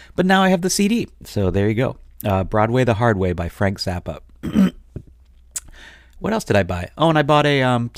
But now I have the CD. So there you go. Uh, Broadway the Hard Way by Frank Zappa. what else did I buy? Oh, and I bought a um,